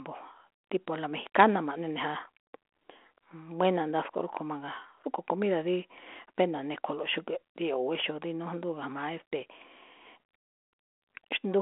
ra̱mbo̱, tipo a la mexicana, ma̱ꞌne ne̱ ja. Buéna̱ ndasko̱ꞌ rúꞌkho̱ mangaa, rúꞌkho̱ comida díí péna̱ nikholo̱ꞌ xúge̱ꞌ, dí ya̱ꞌwo̱o̱ wéxoo dí nújndú ga̱jma̱á, e̱ste̱e̱, xndú